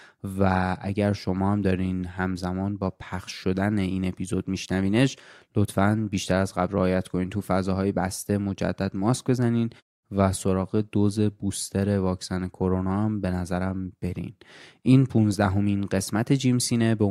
و اگر شما هم دارین همزمان با پخش شدن این اپیزود میشنوینش لطفا بیشتر از قبل رعایت کنین تو فضاهای بسته مجدد ماسک بزنین و سراغ دوز بوستر واکسن کرونا هم به نظرم برین این 15 همین قسمت جیمسینه به